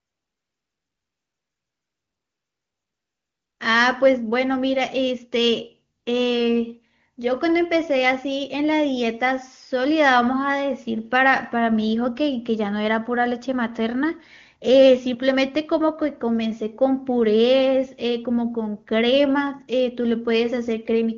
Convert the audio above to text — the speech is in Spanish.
Ah, pues bueno, mira, este, eh, yo cuando empecé así en la dieta sólida, vamos a decir, para, para mi hijo que, que ya no era pura leche materna, eh, simplemente como que comencé con purés, eh, como con cremas, eh, tú le puedes hacer cremitas